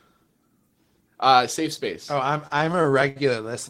Uh, safe space. Oh, I'm I'm a regular listener.